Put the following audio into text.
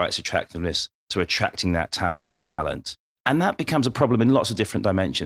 its attractiveness to attracting that talent. And that becomes a problem in lots of different dimensions.